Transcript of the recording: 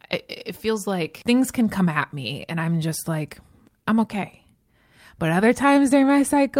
It, it feels like things can come at me and I'm just like, I'm okay. But other times during my cycle,